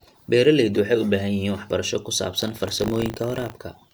Beeraleydu waxay u baahan yihiin waxbarasho ku saabsan farsamooyinka waraabka.